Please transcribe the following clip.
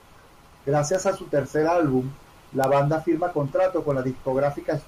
Gracias a su tercer álbum la banda firma contrato con la discográfica